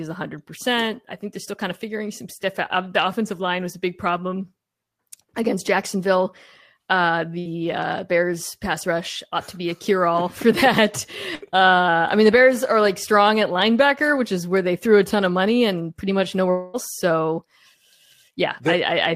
is 100%. I think they're still kind of figuring some stuff out. Um, the offensive line was a big problem against Jacksonville. Uh, the uh, Bears pass rush ought to be a cure all for that. Uh, I mean, the Bears are like strong at linebacker, which is where they threw a ton of money and pretty much nowhere else. So, yeah, I, I,